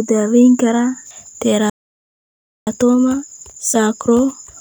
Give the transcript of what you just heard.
daweyn karaa teratoma sacrococcygeal?